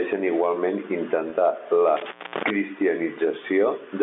igualment intentar la cristianització